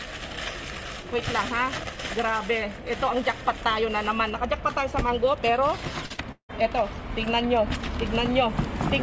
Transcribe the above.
Wait lang ha. Grabe. Ito ang jackpot tayo na naman. Nakajackpot tayo sa mango, pero ito, tignan nyo. Tignan nyo.